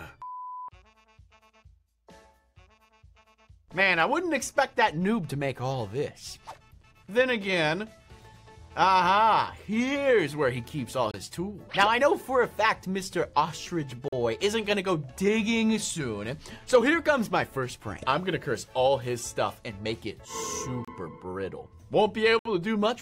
Man, I wouldn't expect that noob to make all this. Then again, Aha, here's where he keeps all his tools. Now I know for a fact Mr. Ostrich Boy isn't gonna go digging soon, so here comes my first prank. I'm gonna curse all his stuff and make it super brittle. Won't be able to do much